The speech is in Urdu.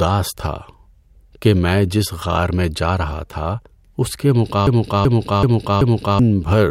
اداس تھا کہ میں جس غار میں جا رہا تھا اس کے مقابلے دن بھر